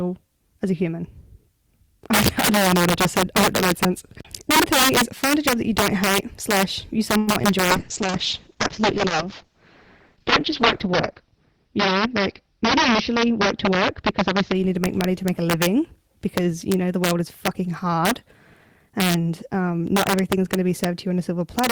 as a human. I, I don't even know what I just said. I hope that made sense. Number three is find a job that you don't hate, slash, you somewhat enjoy, slash, absolutely love. Don't just work to work. You know, like maybe initially work to work because obviously you need to make money to make a living because, you know, the world is fucking hard and um, not is going to be served to you on a silver platter